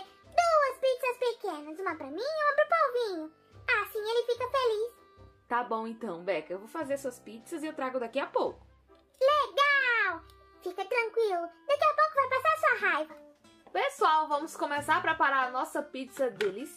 duas pizzas pequenas, uma para mim e uma para o Paulinho. Assim ele fica feliz. Tá bom então, Beca. Eu vou fazer suas pizzas e eu trago daqui a pouco. Legal! Fica tranquilo. Daqui a pouco vai passar sua raiva. Pessoal, vamos começar a preparar a nossa pizza